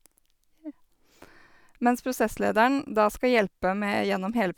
Mens prosesslederen da skal hjelpe med gjennom hele